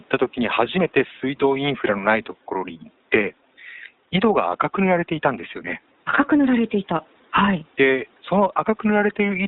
行った時に初めて水道インフラのないところに行って、井戸が赤く塗られていたんですよね。赤く塗られていた。はい。で、その赤く塗られている井